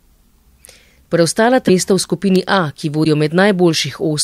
Preostala mesta v skupini A, ki vodijo med najboljših